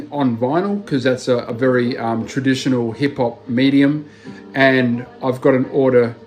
on vinyl because that's a, a very um, traditional hip hop medium. And I've got an order